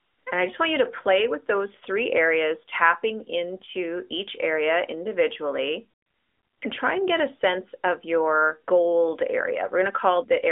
And I just want you to play with those three areas, tapping into each area individually and try and get a sense of your gold area. We're going to call the